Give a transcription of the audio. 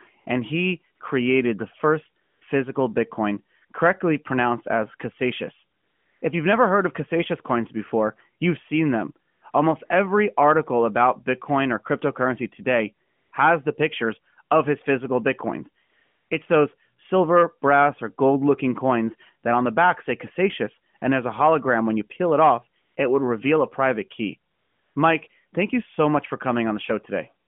and he created the first physical Bitcoin, correctly pronounced as Casascius. If you've never heard of Casascius coins before, you've seen them. Almost every article about Bitcoin or cryptocurrency today has the pictures of his physical Bitcoins. It's those silver, brass, or gold looking coins that on the back say Casascius, and there's a hologram when you peel it off, it would reveal a private key. Mike, thank you so much for coming on the show today.